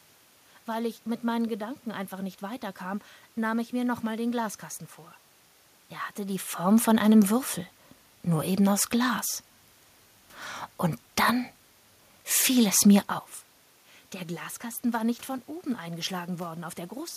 Weil ich mit meinen Gedanken einfach nicht weiterkam, nahm ich mir nochmal den Glaskasten vor. Er hatte die Form von einem Würfel, nur eben aus Glas. Und dann fiel es mir auf. Der Glaskasten war nicht von oben eingeschlagen worden auf der großen